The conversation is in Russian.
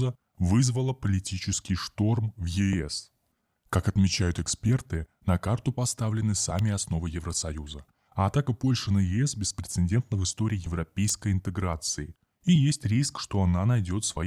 вызвало политический шторм в ЕС. Как отмечают эксперты, на карту поставлены сами основы Евросоюза, а атака Польши на ЕС беспрецедентна в истории европейской интеграции, и есть риск, что она найдет своих